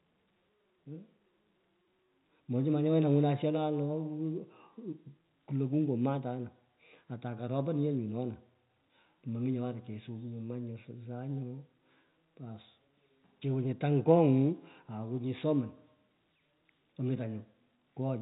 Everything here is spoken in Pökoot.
doh moshemanye wena. Kungo mat ona anglunan shalen lo kulo kungo mat ana. Ateimaropan ye nyu nona, momingu wonny kesup maa sany nyu, boas kewo chi tang kong'u, awo chi soman, omitan nyu konyu.